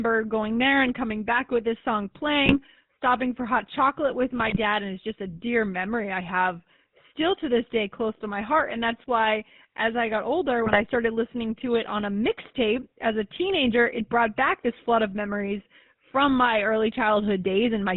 going there and coming back with this song playing, stopping for hot chocolate with my dad. And it's just a dear memory I have still to this day close to my heart. And that's why as I got older, when I started listening to it on a mixtape as a teenager, it brought back this flood of memories from my early childhood days and my